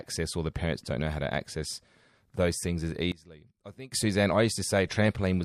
access or the parents don't know how to access those things as easily. I think, Susanne, I used to say trampoline was